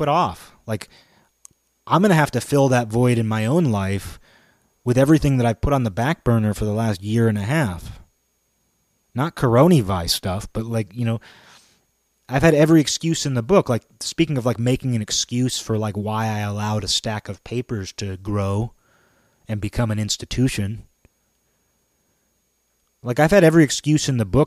off. Like I'm going to have to fill that void in my own life with everything that I've put on the back burner for the last year and a half. Not coronavirus stuff, but like, you know, I've had every excuse in the book. Like, speaking of like making an excuse for like why I allowed a stack of papers to grow and become an institution. Like, I've had every excuse in the book